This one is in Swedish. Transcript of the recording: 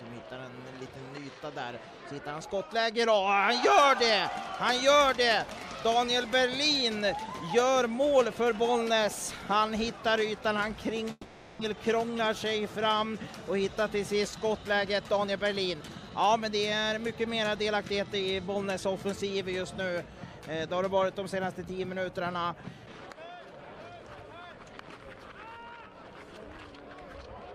hittar en liten yta där. Så hittar han skottläge då. Han gör det! Han gör det! Daniel Berlin gör mål för Bollnäs. Han hittar ytan, han kringelkrånglar sig fram och hittar till sist skottläget Daniel Berlin. Ja, men det är mycket mera delaktighet i Bollnäs offensiv just nu. Eh, det har det varit de senaste tio minuterna.